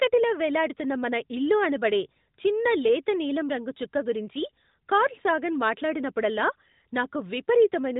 చీకటిలో వేలాడుతున్న మన ఇల్లు అనబడే చిన్న లేత నీలం రంగు చుక్క గురించి కార్ల్ సాగన్ మాట్లాడినప్పుడల్లా నాకు విపరీతమైన